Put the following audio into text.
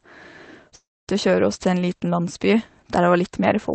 til å kjøre oss til en liten landsby der det var litt mere